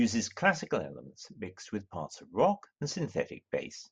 uses classical elements mixed with parts of rock and synthetic bass.